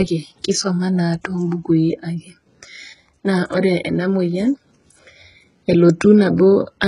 kake kisuma naa too imbukui ake. Naa ore ena moyian, elotu nabo